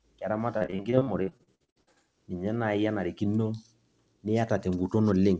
eramatare enkiremore, ninye nai enarikino niata teguton oleng,